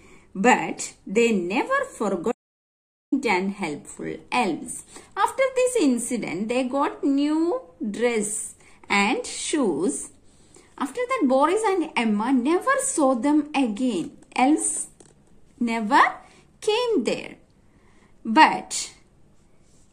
but they never forgot and helpful elves. After this incident, they got new dress and shoes. After that, Boris and Emma never saw them again. Elves never came there. But